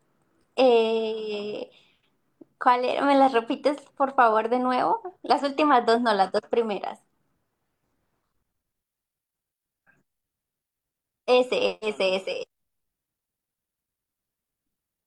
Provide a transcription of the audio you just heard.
eh, ¿cuál era? ¿Me las repites, por favor, de nuevo? Las últimas dos, no, las dos primeras. Ese, ese, ese.